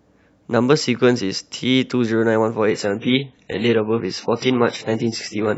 number sequence is T two zero nine one four eight seven P and date of birth is fourteen March nineteen sixty one